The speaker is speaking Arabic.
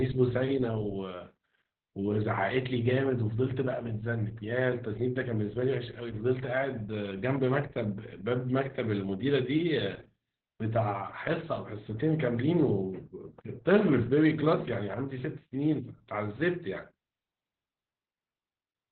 ميس بوسينا و... وزعقت لي جامد وفضلت بقى متذنب يا التذنيب ده كان بالنسبه لي وحش قوي فضلت قاعد آه، جنب مكتب باب مكتب المديره دي آه، بتاع حصه او حصتين كاملين وطفل في بيبي كلاس يعني عندي ست سنين فتعذبت يعني